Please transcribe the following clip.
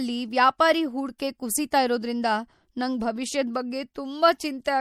ವ್ಯಾಪಾರೀ ಹೂಡ್ಕೆ ಕುಸೀತಾ ಇರೋದ್ರಿಂದ ನಂಗ್ ಭವಿಷ್ಯದ್ ಬಗ್ಗೆ ತುಂಬಾ ಚಿಂತೆ